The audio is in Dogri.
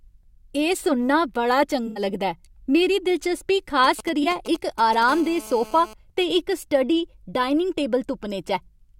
एह् सुनना बड़ा चंगा लगदा ऐ! मेरी दिलचस्पी खास करियै इक आरामदेह सोफा ते इक स्टडी डाइनिंग टेबल तुप्पने च ऐ।